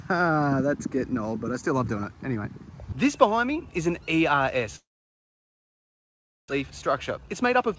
That's getting old, but I still love doing it. Anyway. This behind me is an ERS, Relief Structure. It's made up of